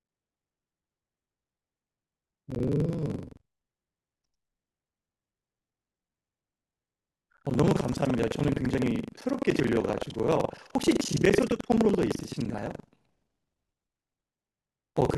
오, 어, 너무 감사합니다. 저는 굉장히 새롭게 들려가지고요. 혹시 집에서도 폼롤러 있으신가요? 어,